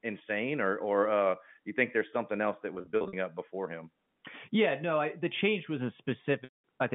insane or or uh you think there's something else that was building up before him? Yeah, no, I, the change was a specific, I